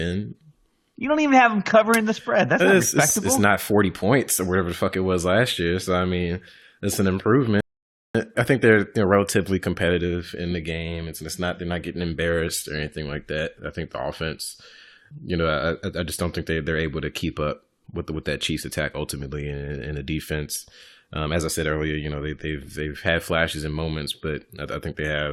ten. You don't even have them covering the spread. That's not it's, respectable. It's, it's not forty points or whatever the fuck it was last year. So I mean it's an improvement. I think they're, relatively competitive in the game. It's, it's not they're not getting embarrassed or anything like that. I think the offense, you know, I, I just don't think they they're able to keep up with the, with that Chiefs attack ultimately and, and the defense. Um, as I said earlier, you know, they, they've they've had flashes and moments, but I, I think they have